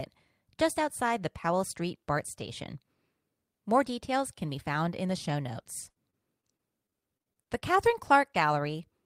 just outside the Powell Street BART station. More details can be found in the show notes. The Catherine Clark Gallery,